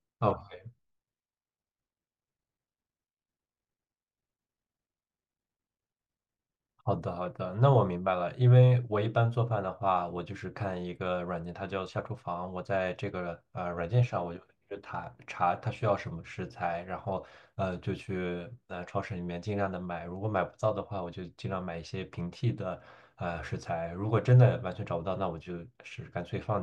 好的，好的，那我明白了。因为我一般做饭的话，我就是看一个软件，它叫下厨房。我在这个呃软件上，我就去查查它需要什么食材，然后呃就去呃超市里面尽量的买。如果买不到的话，我就尽量买一些平替的呃食材。如果真的完全找不到，那我就是干脆放